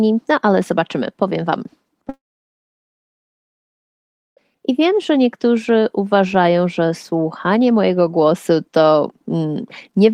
no ale zobaczymy, powiem Wam, I wiem, że niektórzy uważają, że słuchanie mojego głosu to mm,